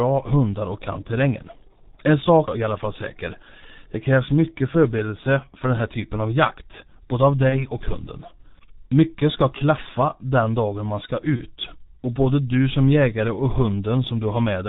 hundar och kan terrängen. En sak är i alla fall säker. Det krävs mycket förberedelse för den här typen av jakt, både av dig och hunden. Mycket ska klaffa den dagen man ska ut och både du som jägare och hunden som du har med